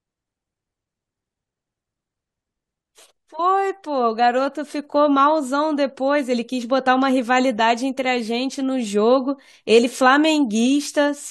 Foi, pô, o garoto ficou malzão depois. Ele quis botar uma rivalidade entre a gente no jogo. Ele flamenguista, sem